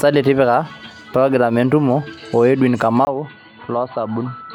tipika progiram entumo o Edwin kamau loos sabun